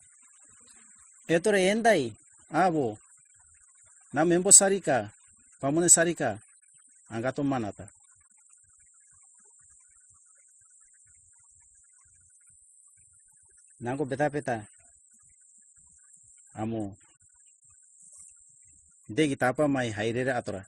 etore endai awo na me embo sarika pamone sarika angato manata nango peta - peta amo deigi tapa mai hai rere atora